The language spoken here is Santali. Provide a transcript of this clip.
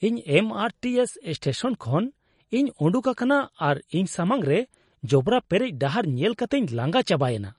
ᱤᱧ M R T S station ᱠᱷᱚᱱ ᱤᱧ ᱩᱰᱩᱠ ᱟᱠᱟᱱᱟ ᱟᱨ ᱤᱧ ᱥᱟᱢᱟᱝ ᱨᱮ ᱡᱚᱵᱽᱨᱟ ᱯᱮᱨᱮᱡ ᱰᱟᱦᱟᱨ ᱧᱮᱞ ᱠᱟᱛᱤᱧ ᱞᱟᱸᱜᱟ ᱪᱟᱵᱟᱭᱮᱱᱟ ᱾